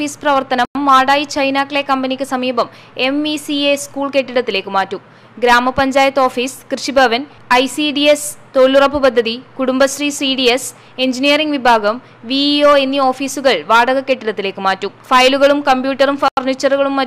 office പ്രവർത്തനം Madayi China clay കമ്പനിക്ക് സമീപം M E C A school കെട്ടിടത്തിലേക്ക് മാറ്റും grama panchayat office Krishi Bhavan I C D S തൊഴിലുറപ്പ് പദ്ധതി Kudumbashree C D S engineering വിഭാഗം വിഇഒ എന്നീ ഓഫീസുകൾ വാടക കെട്ടിടത്തിലേക്ക് മാറ്റും ഫയലുകളും കമ്പ്യൂട്ടറും ഫർണിച്ചറുകളും